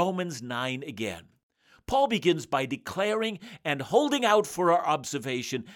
Romans 9 again. Paul begins by declaring and holding out for our observation